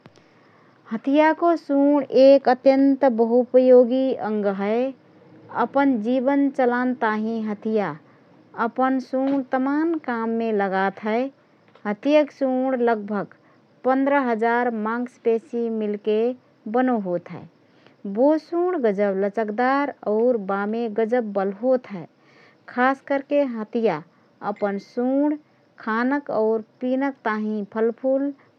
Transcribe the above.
हथियाको सुँड एक अत्यन्त बहुउपयोगी अंग हए । अपन जीवन चलान ताहिँ हथिया अपन सुँड तमान काममे लगात हए । हथियक सुँड लगभग १५,००० मांसपेशी मिलके बनो होतहए । बो सुँड गजब लचकदार और बामे गजब बल होतहए । खास करके हथिया अपन सुँड खानक और पिनक ताहिँ फलफुल,